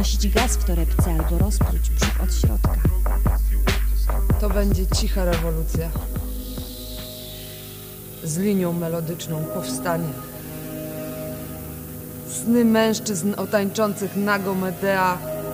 nosić gaz w torebce albo rozpruć brzuch od środka. To będzie cicha rewolucja. Z linią melodyczną powstanie. Sny mężczyzn o tańczących nago Medea